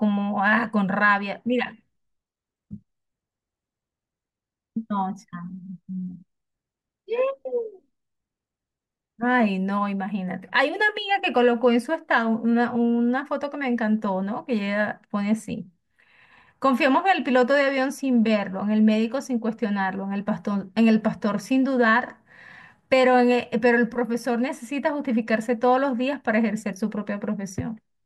como ah, con rabia. Mira, no, chamo. no, no. Ay, no, imagínate. Hay una amiga que colocó en su estado una, una foto que me encantó, ¿no? Que ella pone así. Confiamos en el piloto de avión sin verlo, en el médico sin cuestionarlo, en el pastor, en el pastor sin dudar, pero, en e- pero el profesor necesita justificarse todos los días para ejercer su propia profesión.